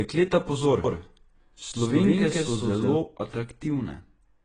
Dekleta pozor: "Slovenke so zelo atraktivne.